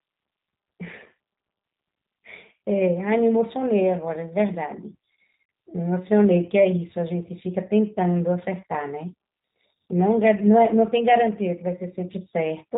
É, ai, me emocionei agora, é verdade. Me emocionei, porque é isso, a gente fica tentando acertar, né? Não, ga- não, é, não tem garantia que vai ser sempre certo,